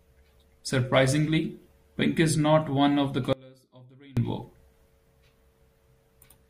Surprisingly, pink is not one of the colours rainbow.